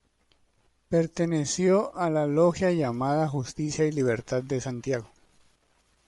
Perteneció a la Logia llamada Justicia y Libertad de Santiago.